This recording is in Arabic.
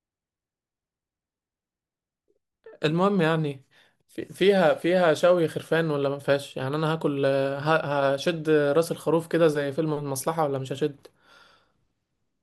المهم يعني في فيها فيها شوي خرفان ولا ما فيهاش يعني انا هاكل ه- هشد راس الخروف كده زي فيلم المصلحة ولا مش هشد